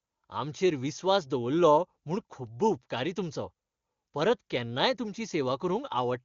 आमचेर विस्वास दवरलो म्हूण खुब्ब उपकारी तुमचो. परत केन्नाय तुमची सेवा करूंक आवडटलें